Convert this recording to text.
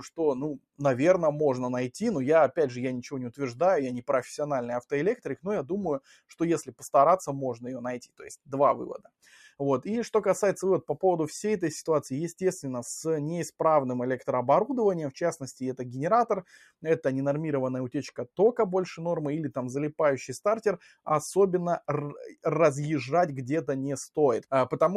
что, ну, наверное, можно найти, но я, опять же, я ничего не утверждаю, я не профессиональный автоэлектрик, но я думаю, что если постараться, можно ее найти. То есть, два вывода. Вот. И что касается вывод по поводу всей этой ситуации, естественно, с неисправным электрооборудованием, в частности, это генератор, это ненормированная утечка тока больше нормы или там залипающий стартер, особенно разъезжать где-то не стоит, а, потому